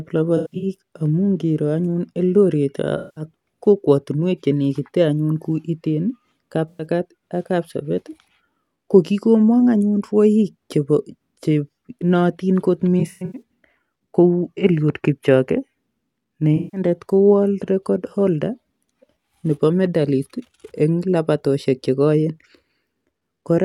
ap lapatiika amun ngiro anyun Eldoret ak kokwatushek che nekite anyun che u Iten i, Kaptagat ak Kapsabet ko kikomang' anyun rwaiik che naaitin kot missing' kou Eliud Kipchoge , ne inendet ko Workd Record holder nepa medalist eng' lapatoshek che koeen. Kora